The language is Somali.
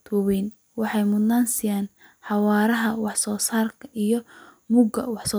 waaweyni waxay mudnaan siiyaan xawaaraha wax-soo-saarka iyo mugga